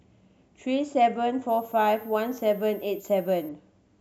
three seven four five one seven eight seven